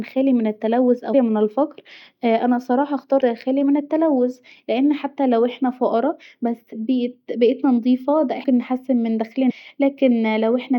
خالي من التلوث أو من الفقر اا انا صراحه اخترت خالي من التلوث لأن حتي لو احنا فقرا بس ببب بيئتنا نضيفه احنا ممكن نحسن من دخلنا لاكن لو احنا